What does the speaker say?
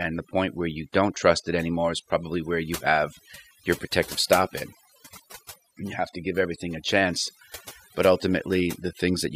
And the point where you don't trust it anymore is probably where you have your protective stop in. And you have to give everything a chance. But ultimately, the things that